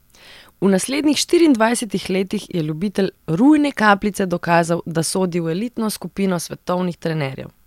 V naslednjih štiriindvajsetih letih je ljubitelj rujne kapljice dokazal, da sodi v elitno skupino svetovnih trenerjev.